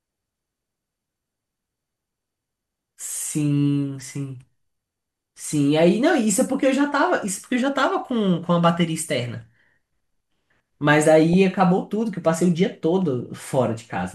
Sim, sim. Sim, aí, não, isso é porque eu já tava, isso é porque eu já tava com, com a bateria externa. Mas aí acabou tudo, que eu passei o dia todo fora de casa.